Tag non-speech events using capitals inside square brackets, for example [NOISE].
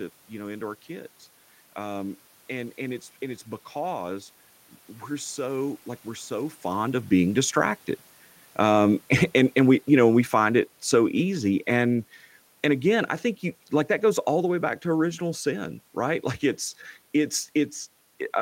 you know, into our kids. Um, and and it's and it's because we're so like we're so fond of being distracted um, [LAUGHS] and and we you know we find it so easy and and again i think you like that goes all the way back to original sin right like it's it's it's i,